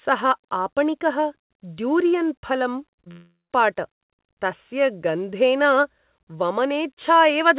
सः आपणिकः ड्यूरियन् फलम् विनिपपाट, तस्य गन्धेन वमनेच्छा एव